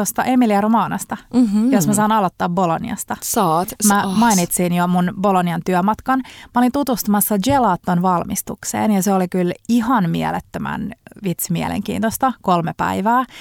tuosta Emilia Romaanasta, mm-hmm. jos mä saan aloittaa Boloniasta. Saat, Mä saat. mainitsin jo mun Bolonian työmatkan. Mä olin tutustumassa gelaton valmistukseen ja se oli kyllä ihan mielettömän vitsi mielenkiintoista, kolme päivää.